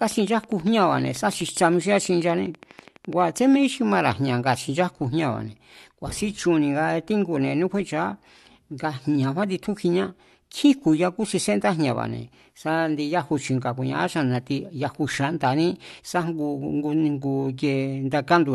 káxinchájku jñába̱ sa xijtsa mi xí káxinchané ngua̱ tsémejín xi mara̱ jña̱ ngaa̱ xinchájku jñaa̱ba̱ne̱, ku̱a̱sín chunne̱ ngatíjngune̱ yanú kjúéchu̱á, nga jña̱ kjúán titjúnkjiñá. Nkjín jku̱ya̱ kúsin sendá jña̱ba̱ne̱, sá indi yáju chi̱nga̱ ku̱nia káxaan na̱ti, a yaju xa̱nda̱ní, sa ngu ikie nda káldu̱ra̱